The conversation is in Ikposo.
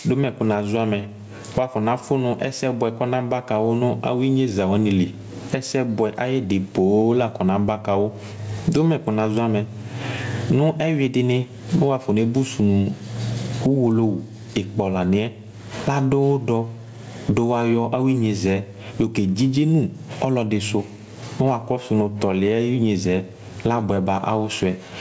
dʋmɛ kʋ nazɔ amɛ wafɔ nafʋ nʋ ɛsɛ bʋɛ kɔ naba kawʋ wʋ awʋnyeza wanili ɛsɛ bʋɛ ayidi poo la kɔnaba kawʋ dʋmɛ kʋ nazɔ amɛ nʋ sur dini wafone bʋsʋnʋ owolowʋ ikpɔla mɛ ladʋ wʋ dɔ dʋ wayɔ aur inyezɛ yoke dzidzi nʋ ɔlɔdisʋ mʋ wakɔsʋ nʋ tɔliɛ ayinyezɛ labʋsba awo sʋɛ